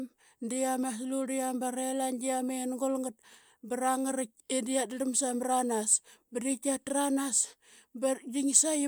di ama skurliam ba ralaing de amengul ngat ba ra ngaritk i da yat drlam sa maranas. Ba diip tranas baritk ding saqi